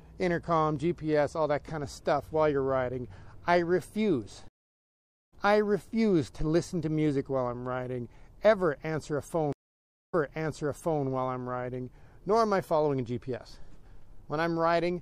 intercom, GPS, all that kind of stuff while you're riding. I refuse. I refuse to listen to music while I'm riding, ever answer a phone while I'm riding, nor am I following a GPS. When I'm riding,